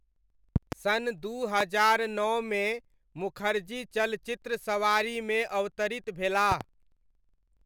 सन् दू हजार नओमे मुखर्जी चलचित्र सवारीमे अवतरित भेलाह।